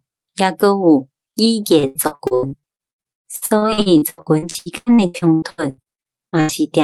抑佫有语言族群，所以族群之间诶冲突嘛是定